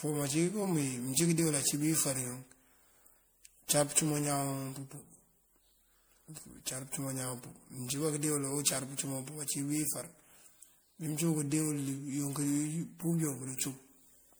ufom ací kom bí uncí këndee wul ací kom bí ifar uyunk kacar pëncuman ñaan pëpub, kacar pëcuman ñaan pëpub. Mëncí bá këndee uwul oko car kancuman ñaan pëpub oko, cí bí ifar bí cínk këndee uwul unk bí pëpub jooŋ pëcum.